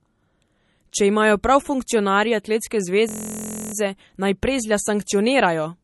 Če imajo prav funkcionarji atletske zveze, naj Prezlja sankcionirajo!